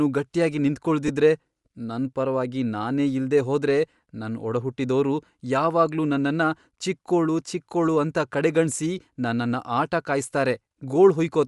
ಗಟ್ಯಾಗಿ ನಿಂತ್ಕೊಳ್ದಿದ್ರೆ, ನನ್ ಪರವಾಗಿ ನಾನೇ ಇಲ್ದೇ ಹೋದ್ರೆ ನನ್ ಒಡಹುಟ್ಟಿದೋರು ಯಾವಾಗ್ಲೂ ನನ್ನನ್ನ ಚಿಕ್ಕೋಳು ಚಿಕ್ಕೋಳು ಅಂತ ಕಡೆಗಣ್ಸಿ ನನ್ನನ್ನ ಆಟ ಕಾಯಿಸ್ತಾರೆ, ಗೋಳ್ ಹುಯ್ಕೋತಾರೆ